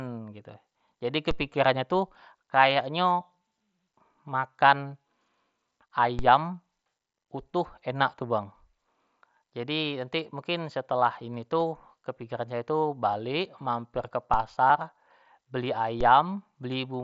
gitu, jadi kepikirannyo tu kayaknyo makan ayam utuh enak tu bang, jadi nanti mungkin setelah ini tu kepikiran sayo tu balek, mampir kepasar beli ayam, beli